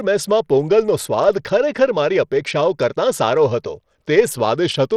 મેસમાં પોંગલનો સ્વાદ ખરેખર મારી અપેક્ષાઓ કરતાં સારો હતો. તે સ્વાદિષ્ટ